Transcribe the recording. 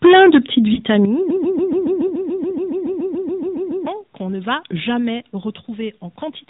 plein de petites vitamines, qu'on ne va jamais retrouver en quantité